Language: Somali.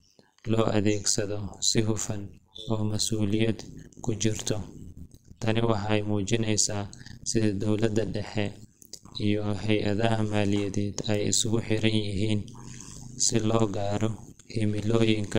loo adeegsado si hufan oo mas’uuliyadi ku jirto. Tani waxay muujinaysaa sida dowladda dhexe iyo hay’adaha maaliyadeed ay isugu xiran yihiin si loo gaaro himilooyinka